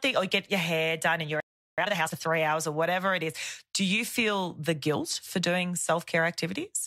or get your hair done and you're out of the house for three hours or whatever it is. Do you feel the guilt for doing self care activities?